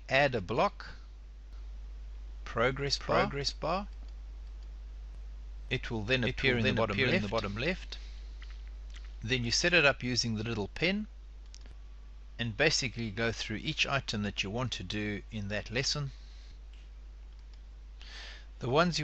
add a block progress bar it will then appear in the bottom left then you set it up using the little pen and basically go through each item that you want to do in that lesson the ones you